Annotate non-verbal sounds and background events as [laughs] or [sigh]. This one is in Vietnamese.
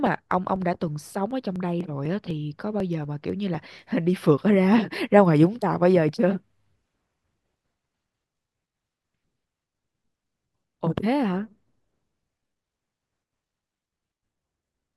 mà ông ông đã từng sống ở trong đây rồi á thì có bao giờ mà kiểu như là [laughs] đi phượt ở ra [laughs] ra ngoài Vũng Tàu bao giờ chưa? Ồ thế hả?